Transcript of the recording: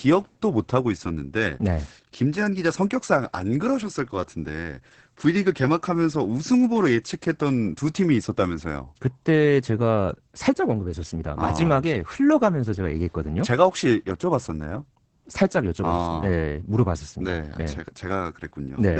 기억도 못 하고 있었는데 네. 김재한 기자 성격상 안 그러셨을 것 같은데 V리그 개막하면서 우승 후보로 예측했던 두 팀이 있었다면서요? 그때 제가 살짝 언급했었습니다. 아. 마지막에 흘러가면서 제가 얘기했거든요. 제가 혹시 여쭤봤었나요? 살짝 여쭤봤습니다. 아. 네, 물어봤었습니다. 네, 네. 제가, 제가, 그랬군요. 네. 네.